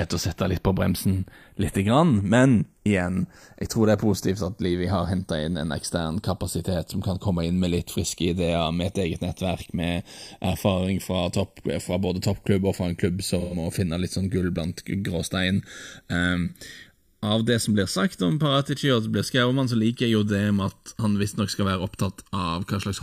greit å sette litt på bremsen lite grann. Men igjen, jeg tror det er positivt at Livi har henta inn en ekstern kapasitet som kan komme inn med litt friske ideer, med et eget nettverk, med erfaring fra, topp, fra både toppklubb og fra en klubb som må finne litt sånn gull blant gråstein. Um, av det som blir sagt om Paratici og blir skrevet om han, så liker jeg jo det med at han visstnok skal være opptatt av hva slags